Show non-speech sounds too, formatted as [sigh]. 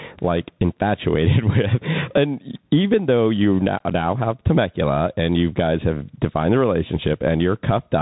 like infatuated [laughs] with. And even though you now, now have Temecula and you guys have defined the relationship and you're cuffed